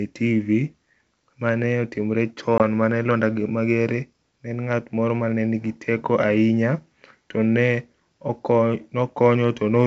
TV mane otimore chon, mane Luanda Magere en ngat moro mane nigi teko ahinya, tone okonyo to